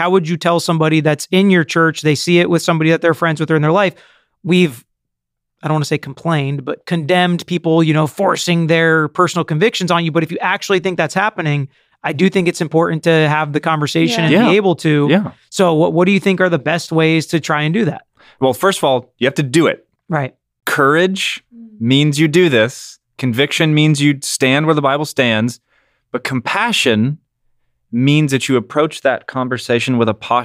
how would you tell somebody that's in your church, they see it with somebody that they're friends with or in their life, we've, I don't want to say complained, but condemned people, you know, forcing their personal convictions on you. But if you actually think that's happening, I do think it's important to have the conversation yeah. and yeah. be able to. Yeah. So, what, what do you think are the best ways to try and do that? Well, first of all, you have to do it. Right. Courage means you do this, conviction means you stand where the Bible stands, but compassion means that you approach that conversation with a posture